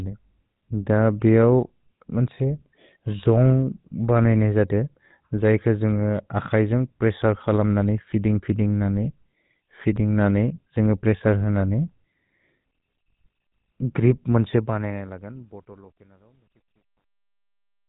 ऐजदन्ग्। द बिऔ मन्से जोन्ग् बनेइन् ऐजदग्। जै क जुन्ग् अखैजन्ग् प्रेसर् क्सलम् नने, फीदिन्ग् फीदिन्ग् नने, फीदिन्ग् नने, जुन्ग् प्रेसर् हने नने। ग्रिप् मन्से बनेइन् ऐजगन्ग्, बोतोल् ओपेन् अरव् मन्से ग्रिप् बनेइन् ऐजगन्ग्।